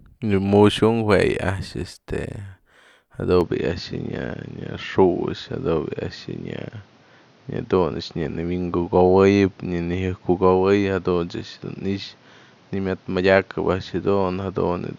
Yë mu'uxë u'unk jue yë a'ax este ja'a du bi'i a'ax nya xu'ux jadun bi'i a'ax nya jadun nya wynko'oweyëp nya në nyakuko'oweyëp jadunt's a'ax dun i'ix nëmëd madyakapa'ak a'ax jadun